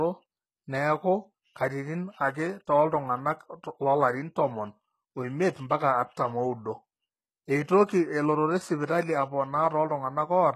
neekau katitin are tooltung'anak loolarin tomon oimiet mpaka artam ooudo. eitoki elototo esipitali apona tooltung'anak oota